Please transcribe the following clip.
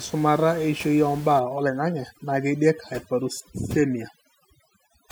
engisumata eishoi ombaa oloingange na kediak hyperuricemia.